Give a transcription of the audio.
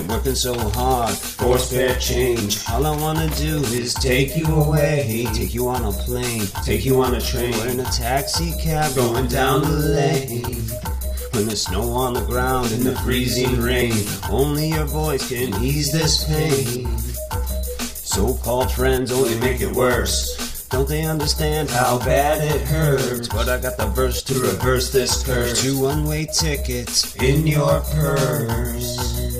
working so hard for spare change. All I wanna do is take you away. Take you on a plane, take you on a train, or in a taxi cab going down the lane. When the snow on the ground and the freezing rain, only your voice can ease this pain. So called friends only make it worse. Don't they understand how bad it hurts? But I got the verse to reverse this curse. Two one way tickets in your purse.